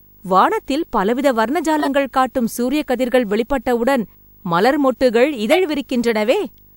வானத்தில் பலவித வர்ணஜாலங்கள் காட்டும் சூரியக் கதிர்கள் வெளிப்பட்டவுடன், மலர் மொட்டுகள் இதழ் விரிக்கின்றனவே...